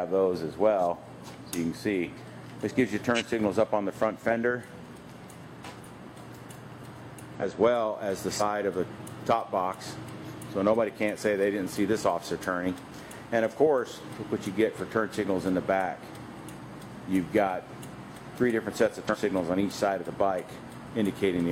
those as well. So you can see, this gives you turn signals up on the front fender as well as the side of the top box. So nobody can't say they didn't see this officer turning. And of course, look what you get for turn signals in the back. You've got three different sets of signals on each side of the bike indicating the